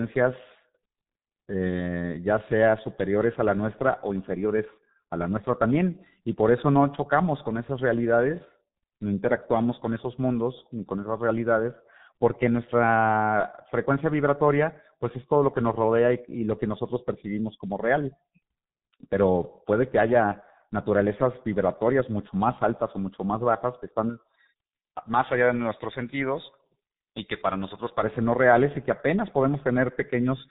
frecuencias eh, ya sea superiores a la nuestra o inferiores a la nuestra también, y por eso no chocamos con esas realidades, no interactuamos con esos mundos ni con esas realidades, porque nuestra frecuencia vibratoria, pues es todo lo que nos rodea y, y lo que nosotros percibimos como real, pero puede que haya naturalezas vibratorias mucho más altas o mucho más bajas que están más allá de nuestros sentidos y que para nosotros parecen no reales y que apenas podemos tener pequeños